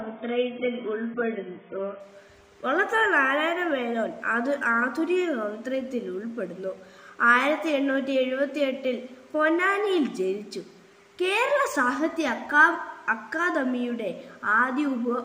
കവിത്രയത്തിൽ ഉൾപ്പെടുന്നു വള്ളത്തോൾ നാരായണ മേനോൻ അത് ആധുനിക കവിത്രയത്തിൽ ഉൾപ്പെടുന്നു ആയിരത്തി എണ്ണൂറ്റി എഴുപത്തി എട്ടിൽ പൊന്നാനിയിൽ ജനിച്ചു കേരള സാഹിത്യ അക്കാ അക്കാദമിയുടെ ആദ്യ ഉപ